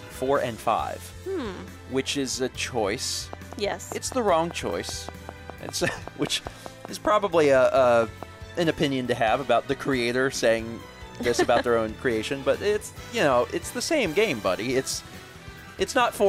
4 and 5, hmm. which is a choice. Yes. It's the wrong choice, it's, which is probably a, a, an opinion to have about the creator saying this about their own creation, but it's you know it's the same game, buddy. It's it's not four